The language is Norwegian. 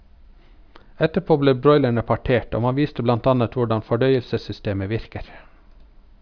Etterpå ble broilerne partert, og man viste blant annet hvordan fordøyelsessystemet virker.